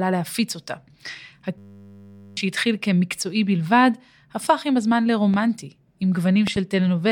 להפיץ אותה. הקשר שהתחיל כמקצועי בלבד, הפך עם הזמן לרומנטי, עם גוונים של טלנובלה